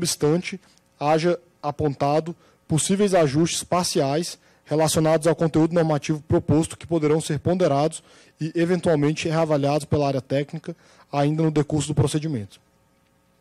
obstante, haja apontado possíveis ajustes parciais relacionados ao conteúdo normativo proposto que poderão ser ponderados e eventualmente reavaliados pela área técnica ainda no decurso do procedimento.